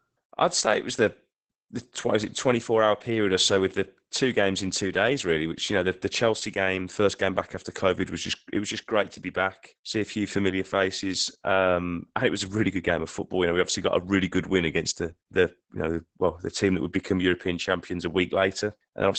I'd say it was the the what was it twenty four hour period or so with the two games in two days really. Which you know the, the Chelsea game, first game back after COVID, was just it was just great to be back, see a few familiar faces, um, and it was a really good game of football. You know we obviously got a really good win against the the you know the, well the team that would become European champions a week later, and obviously